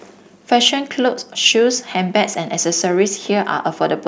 fashion clothes shoes handbags and accessories here are affordable